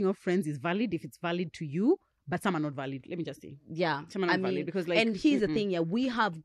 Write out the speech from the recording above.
off friends is valid if it's valid to you but some are not valid. Let me just say. Yeah. Some are not I mean, valid because like And here's mm-mm. the thing, yeah, we have